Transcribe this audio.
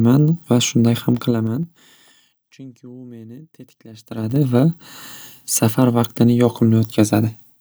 ko'raman va shunday ham qilaman chunki u meni tetiklashtiradi va safar vaqtini yoqimli o'tkazadi.